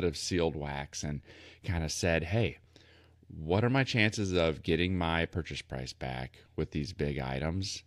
of sealed wax and kind of said, "Hey, what are my chances of getting my purchase price back with these big items?